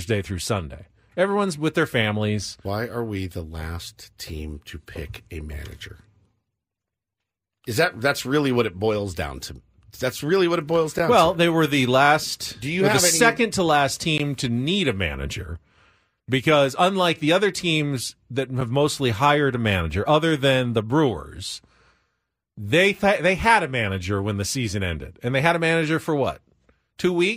through Sunday, everyone's with their families. Why are we the last team to pick a manager? Is that that's really what it boils down to that's really what it boils down. Well, to. they were the last. Do you have the any... second to last team to need a manager? Because unlike the other teams that have mostly hired a manager, other than the Brewers, they th- they had a manager when the season ended, and they had a manager for what two